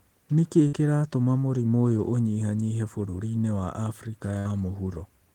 Nĩ kĩĩ kĩratũma mũrimũ ũyũ ũnyihanyihe bũrũriinĩ wa Afrika ya Mũhuro?